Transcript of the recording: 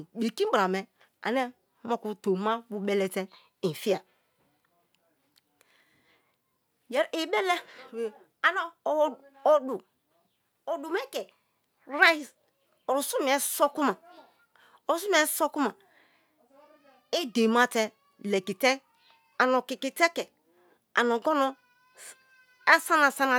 bekin bra me ane moku tomima belele i fiye, yeri belero ane odu, odume ke rice, arusun me so kuma i deinma te legit ani okikite ke ani ongono asana-sana